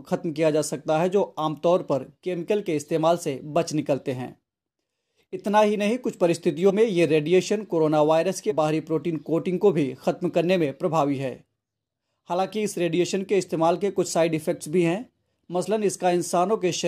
ख़त्म किया जा सकता है जो आमतौर पर केमिकल के इस्तेमाल से बच निकलते हैं इतना ही नहीं कुछ परिस्थितियों में ये रेडिएशन कोरोना वायरस के बाहरी प्रोटीन कोटिंग को भी ख़त्म करने में प्रभावी है हालांकि इस रेडिएशन के इस्तेमाल के कुछ साइड इफ़ेक्ट्स भी हैं मसलन इसका इंसानों के